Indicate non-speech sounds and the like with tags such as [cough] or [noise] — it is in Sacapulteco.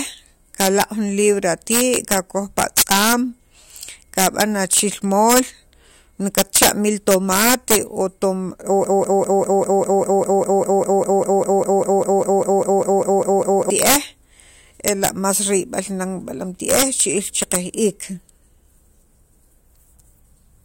kalaq' jun libr a ri' kakoj pa tz'aam kab'an achilmol ni katcha' miltomate o tom o ti'ej ela' más riyb'al nan b'alaam ti'ej richi'iil cheqej iik [noise]